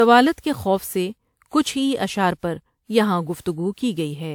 طوالت کے خوف سے کچھ ہی اشعار پر یہاں گفتگو کی گئی ہے